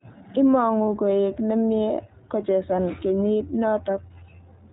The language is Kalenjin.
Imong'u koek ne mie kochesan kenyir notok.